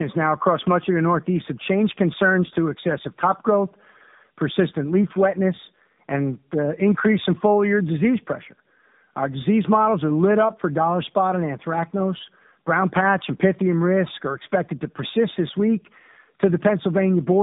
now across much of the Northeast have changed concerns to excessive top growth, persistent leaf wetness, and the uh, increase in foliar disease pressure. Our disease models are lit up for dollar spot and anthracnose. Brown patch and pythium risk are expected to persist this week to the Pennsylvania